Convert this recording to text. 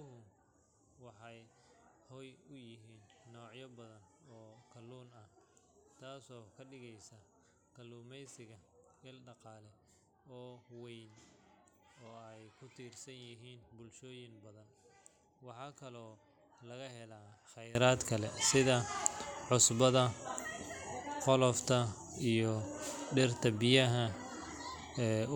waxay qeyb uyihin nocyo badhan oo kalun ah tasi okadigeyso kalumeysiga mid daqale oo weyn oo aay kutirsanyihin bulshoyin badhan waxa kale oo lagahela qerad kale sidhaa cusbada, colofta iyo dirta biyaha ee